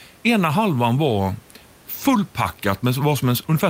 Ena halvan var fullpackat, men var som en, ungefär